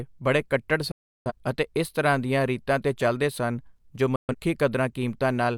ਬੜੇ ਕੱਟੜ ਸਨ ਅਤੇ ਇਸ ਤਰ੍ਹਾਂ ਦੀਆਂ ਰੀਤਾਂ ਤੇ ਚੱਲਦੇ ਸਨ ਜੋ ਮਨੁੱਖੀ ਕਦਰਾਂ ਕੀਮਤਾਂ ਨਾਲ